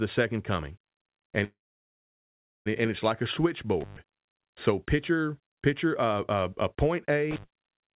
the second coming. And, it, and it's like a switchboard. So picture picture a, uh, a, uh, a point A